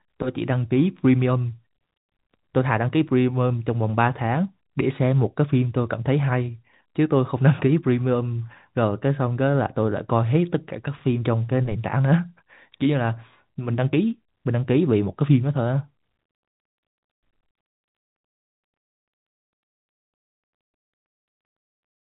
tôi chỉ đăng ký premium tôi thà đăng ký premium trong vòng 3 tháng để xem một cái phim tôi cảm thấy hay chứ tôi không đăng ký premium rồi cái xong cái là tôi lại coi hết tất cả các phim trong cái nền tảng đó kiểu như là mình đăng ký mình đăng ký vì một cái phim đó thôi á.